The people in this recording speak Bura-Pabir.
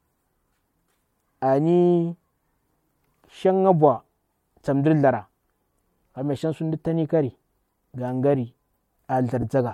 ani shanga mbwa ta mdir ndara kamya shanga su tu mdi tani nkhari nga ri a ndar nzanga